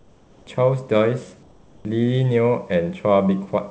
Charles Dyce Lily Neo and Chua Beng Huat